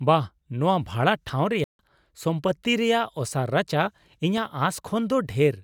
ᱵᱟᱦ, ᱱᱚᱶᱟ ᱵᱷᱟᱲᱟ ᱴᱷᱟᱶ ᱨᱮᱭᱟᱜ ᱥᱚᱢᱯᱚᱛᱛᱤ ᱨᱮᱭᱟᱜ ᱚᱥᱟᱨ ᱨᱟᱪᱟ ᱤᱧᱟᱹᱜ ᱟᱸᱥ ᱠᱷᱚᱱ ᱫᱚ ᱰᱷᱮᱨ !